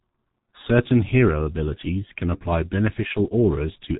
Certain hero abilities can apply beneficial auras to